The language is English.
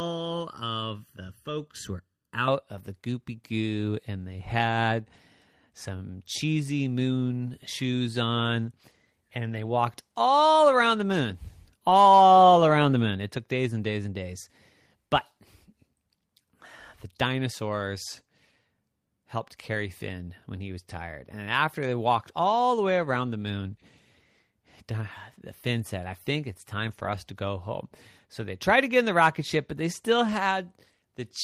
of the folks were out of the goopy goo and they had some cheesy moon shoes on and they walked all around the moon, all around the moon. It took days and days and days. But the dinosaurs helped carry Finn when he was tired. And after they walked all the way around the moon, Finn said, I think it's time for us to go home. So they tried to get in the rocket ship, but they still had the